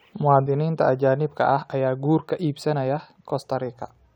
Muwaadiniinta Ajaanibka ah ayaa guur ka iibsanaya Costa Rica